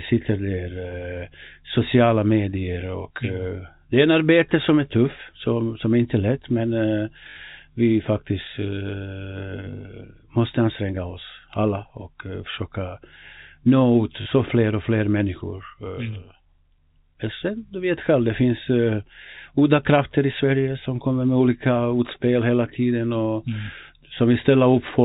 sitter där, eh, sociala medier och mm. Eh, det är en arbete som är tuff, som, som är inte lätt men eh, vi faktiskt måste anstränga oss alla och försöka nå ut så fler och fler människor. Mm. sen, du vet själv, det finns uh, udda krafter i Sverige som kommer med olika utspel hela tiden och mm. Som vi ställer upp folk,